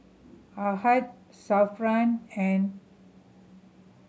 Ahad Zafran and